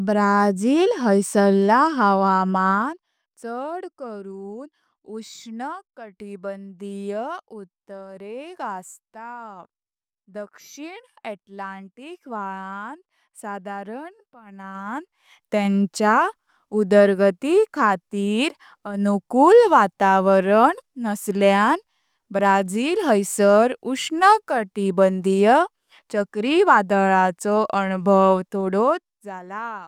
ब्राझील हायसारला हावामान चडू कारून उष्ण कटिबंधीय उत्तरेक आस्त। दक्षिण अटलांटिक व्हालांत सादरपणान तेंच्या उदारगती खातीर अनुकूल वातावरण नसल्यां ब्राझील हायसार उष्ण कटिबंधीय चकरी वादळाचो अनुभाव थोडोच झाला।